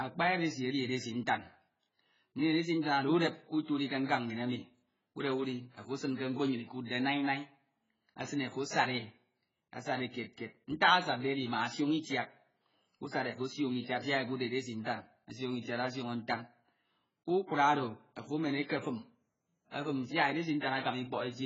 akpa edesi edi edesi ntan, ndin edesi ntan oro udep utudi ke nkan nnyin emi, udep ụdi ofo esin ke mkpo nnyin ikwade nai- nai esin e ofo asade kied kied, ntak asad edi mbak osioño itiad, usad e ofo osioño itiad siak ekwade edesi ntan, asad osioño ntan, ukum oro ofo emene ekefum efum siak edesi ntan akama ikpọk eti